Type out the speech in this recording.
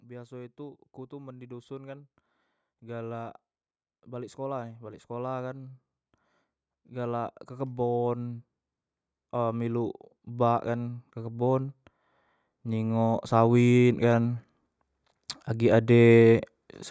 biaso e tu ku tu men di doson kan galak balek sekolah e balek sekolah kan galak ke kebon e melu bak kan ke kebon jingok e sawet kan agek ade